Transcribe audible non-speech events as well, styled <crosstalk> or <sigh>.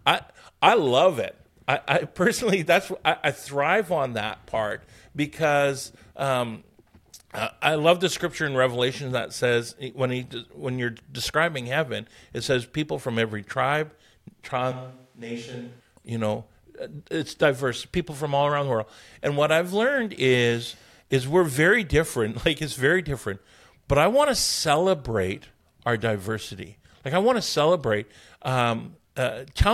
I I love it. I, I personally that's I, I, thrive on that part because um, I love the scripture in Revelation that says eh, when he when you're describing heaven, it says people from every tribe, tongue, nation, you know, eh, it's diverse people from all around the world. And what I've learned is is we're very different. <laughs> Like it's very different, but I want to celebrate our diversity. Like I want to celebrate. Um, uh, tell